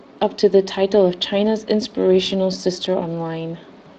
of to the title of China's inspirational sister online